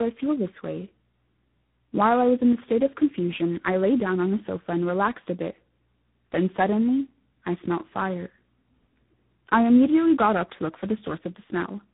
I feel this way? While I was in the state of confusion, I lay down on a sofa and relaxed a bit. Then suddenly, I smelt fire. I immediately got up to look for the source of the smell.